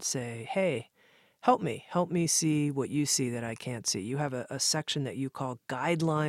say, hey, help me, help me see what you see that I can't see. You have a, a section that you call guidelines